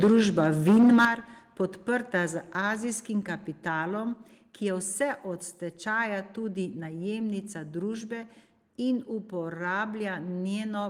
družba Vinmar, podprta z azijskim kapitalom, ki je vse od stečaja tudi najemnica družbe in uporablja njeno